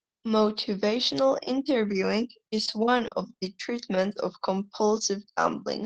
Motivational interviewing is one of the treatments of compulsive gambling.